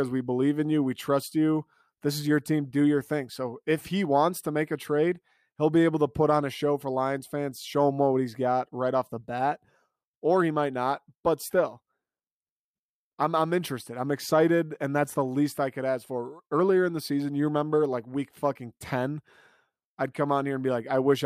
we believe in you, we trust you. This is your team, do your thing. So if he wants to make a trade he'll be able to put on a show for Lions fans, show them what he's got right off the bat, or he might not, but still. I'm I'm interested. I'm excited, and that's the least I could ask for. Earlier in the season, you remember like week fucking 10, I'd come on here and be like, I wish